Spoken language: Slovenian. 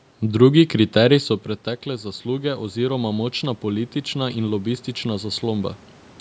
Drugi kriterij so pretekle zasluge oziroma močna politična in lobistična zaslomba.